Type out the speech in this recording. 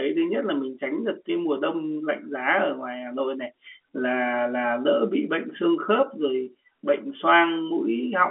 đấy. Thứ nhất là mình tránh được cái mùa đông lạnh giá ở ngoài Hà Nội này là là đỡ bị bệnh xương khớp rồi bệnh xoang mũi họng